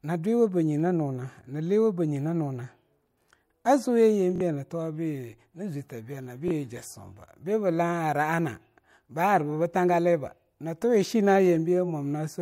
ndwiwabanyinnona a ziu yebei na zwi ta yi bniyana? antuwo byi Jasoya nbi blanara'ana ba arba b Tangale, mir ka arbna jasuoba, nliwaba nyi nnuna, aziu